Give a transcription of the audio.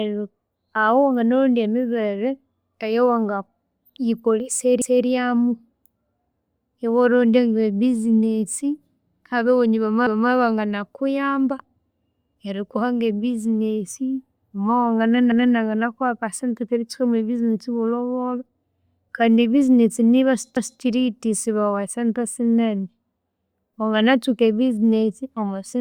neryo aho wanganarodya emibere eyawanga yikolheseramu, iwarondya nge business, abawunyu bamabya ibanganakuyamba, erikuha nge business, mama wawu amabya inanganakuha akasente akeritsuka mwe business, bolhobolho, kandi ebusiness nibya sikyiriyithesibawa esente sinene, wanganatsuka ebusiness omwa